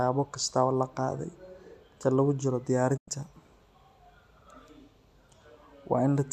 lamo kasta oo la qadhe inta lagu jiro diyarinta, waa in latix